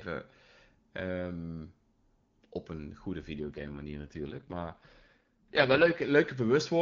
geven. Um, op een goede videogame manier natuurlijk. Maar ja, wel leuke, leuke bewustwording.